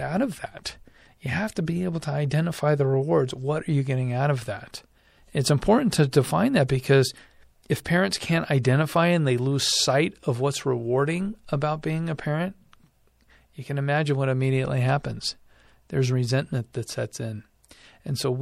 out of that? you have to be able to identify the rewards. What are you getting out of that? It's important to define that because if parents can't identify and they lose sight of what's rewarding about being a parent, you can imagine what immediately happens. There's resentment that sets in. And so